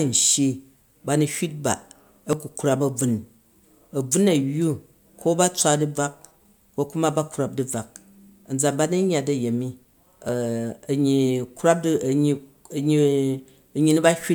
n shyi ba nu hyjut ba a ku krwap abvun, abvun ayyu ko b tswa di bvak an ba krwap di bvak anʒan ba nu n yya di ayemi, anyyi krwap di, airyyi nu ba hyut